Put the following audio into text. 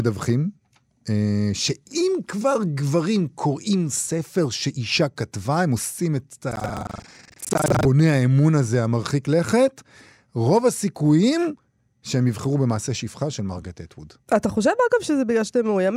מדווחים אה, שאם כבר גברים קוראים ספר שאישה כתבה, הם עושים את הצעד בונה האמון הזה המרחיק לכת, רוב הסיכויים שהם יבחרו במעשה שפחה של מרגט אטווד. אתה חושב אגב שזה בגלל שאתם מאוימים?